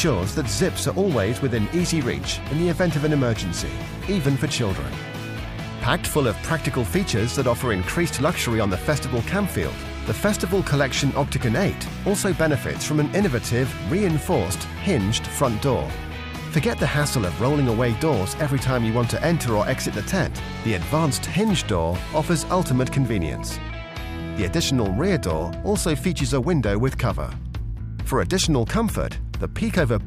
ensures that zips are always within easy reach in the event of an emergency, even for children. Packed full of practical features that offer increased luxury on the festival campfield, the Festival Collection Octagon 8 also benefits from an innovative, reinforced, hinged front door. Forget the hassle of rolling away doors every time you want to enter or exit the tent. The advanced hinge door offers ultimate convenience. The additional rear door also features a window with cover. For additional comfort, the peak over